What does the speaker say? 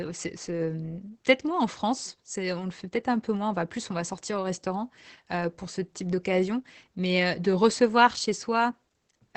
peut-être moins en France, on le fait peut-être un peu moins, on va plus, on va sortir au restaurant euh, pour ce type d'occasion, mais euh, de recevoir chez soi